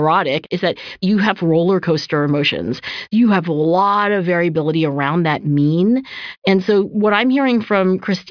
neurotic is that you have roller coaster emotions. You have a lot of variability around that mean. And so what I'm hearing from